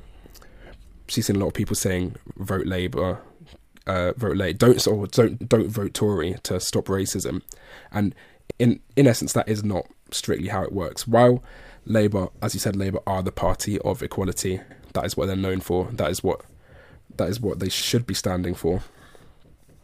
she's seen a lot of people saying vote Labour, uh, vote Labour, don't or don't don't vote Tory to stop racism, and in in essence that is not strictly how it works. While Labour, as you said, Labour are the party of equality. That is what they're known for. That is what that is what they should be standing for.